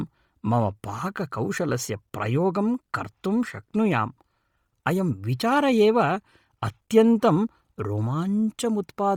मम पाककौशलस्य प्रयोगं कर्तुं शक्नुयाम् । अयं विचार एव अत्यन्तं रोमाञ्चमुत्पादयति